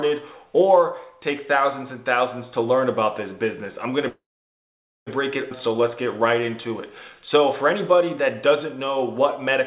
or take thousands and thousands to learn about this business. I'm gonna break it so let's get right into it. So for anybody that doesn't know what medical